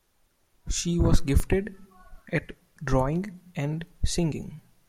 She was gifted at drawing and singing.